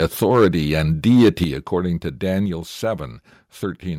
authority, and deity, according to Daniel 7 13